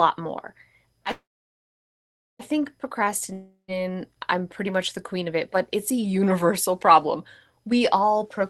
lot more. I think procrastination, I'm pretty much the queen of it, but it's a universal problem. We all